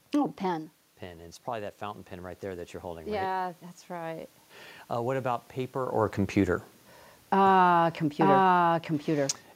Oh, pen. Pen, and it's probably that fountain pen right there that you're holding, right? Yeah, that's right. Uh, what about paper or computer? Uh, computer.